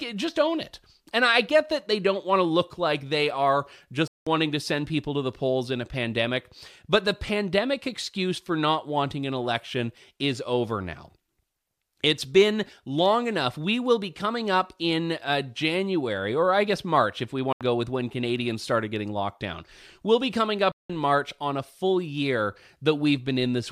"Just own it." And I get that they don't want to look like they are just wanting to send people to the polls in a pandemic, but the pandemic excuse for not wanting an election is over now. It's been long enough. We will be coming up in uh, January, or I guess March, if we want to go with when Canadians started getting locked down. We'll be coming up in March on a full year that we've been in this